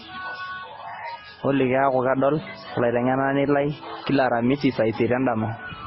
olly keeku kadol olaitengenenani lai kila aramisi saa isiet endama